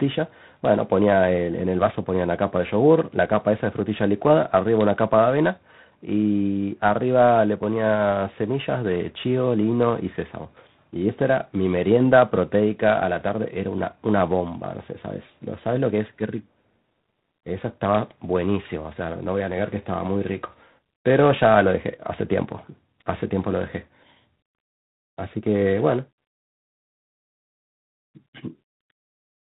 frutilla. Bueno, ponía el- en el vaso ponía una capa de yogur, la capa esa de frutilla licuada, arriba una capa de avena y arriba le ponía semillas de chío, lino y sésamo. Y esta era mi merienda proteica a la tarde, era una, una bomba, no sé, ¿sabes? ¿Lo sabes lo que es? Qué rico. Esa estaba buenísima, o sea, no voy a negar que estaba muy rico. Pero ya lo dejé hace tiempo, hace tiempo lo dejé. Así que bueno,